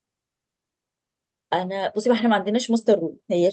انا بصي ما احنا ما عندناش ماستر روم هي